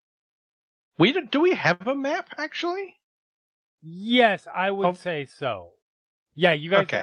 we do, do we have a map actually? Yes, I would oh. say so. Yeah, you guys. Okay.